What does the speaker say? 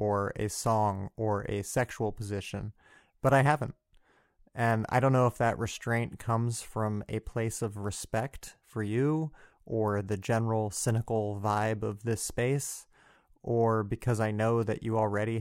or a song or a sexual position, but I haven't. And I don't know if that restraint comes from a place of respect for you or the general cynical vibe of this space, or because I know that you already